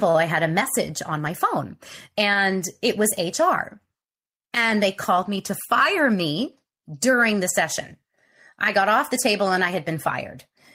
I had a message on my phone and it was HR. And they called me to fire me during the session. I got off the table and I had been fired